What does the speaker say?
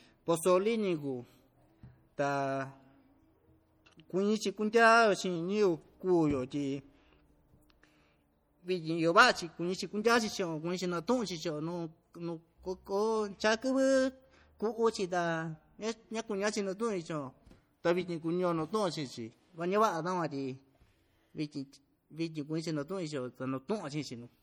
pozoli‑ñi kuu ta kuñi‑chi kundya‑yo chi'in ñɨvɨ kuu‑yo tyi vityin iyo va'a‑chi kuñi‑chi kundyaa‑chi chi'in‑yo kuñi‑chi natu'un‑chi chi'in‑yo nuu cha kɨvɨ ku'u‑chi ta ña ñakuñika‑chi natu'un‑chi chi'in‑yo ta vityin kuñio natu'un‑yo chi'in‑chi va ñava'a takuan tyi vityin vityin kuñi‑chi natu'un‑chi chi'in‑yo ta natu'un‑yo chi'in‑chi nu